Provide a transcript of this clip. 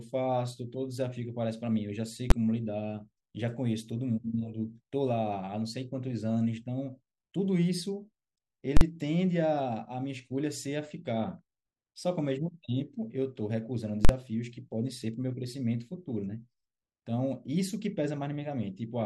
faço, todo desafio que aparece para mim, eu já sei como lidar, já conheço todo mundo, estou lá há não sei quantos anos, então tudo isso ele tende a, a minha escolha ser a ficar. Só que ao mesmo tempo eu estou recusando desafios que podem ser para o meu crescimento futuro, né? Então isso que pesa mais na minha mente, tipo,